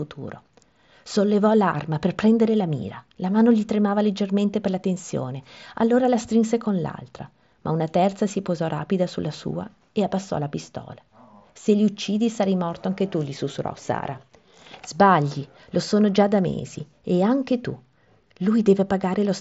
futuro. Sollevò l'arma per prendere la mira. La mano gli tremava leggermente per la tensione, allora la strinse con l'altra, ma una terza si posò rapida sulla sua e abbassò la pistola. Se li uccidi sarai morto anche tu, gli sussurrò Sara. Sbagli, lo sono già da mesi, e anche tu, lui deve pagare lo